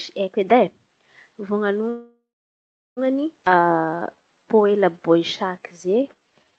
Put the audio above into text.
haiko edy e! Voalôhany pôela bôesaky zay